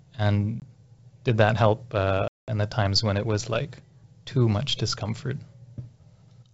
and did that help uh, in the times when it was like too much discomfort?